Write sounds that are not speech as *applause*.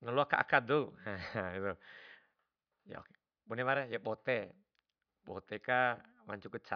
na loa ka aka dou *laughs* bune wara ke bote, bote ka wancu ku